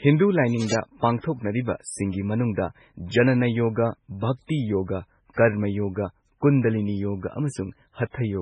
ꯍꯤꯟꯗꯨ ꯂꯥꯏꯅꯤꯡꯗ, ꯄꯥꯡꯊꯣꯛꯅꯔꯤꯕꯁꯤꯡꯒꯤ ꯃꯅꯨꯡꯗ ꯖꯅꯥꯅ ꯌꯣꯒꯥ, ꯚꯛꯇꯤ ꯌꯣꯒꯥ, ꯀꯔꯃ ꯌꯣꯒꯥ, ꯀꯨꯟꯗꯂꯤꯅꯤ ꯌꯣꯒꯥ, ꯑꯃꯁꯨꯡ ꯍꯊꯥ ꯌꯣꯒ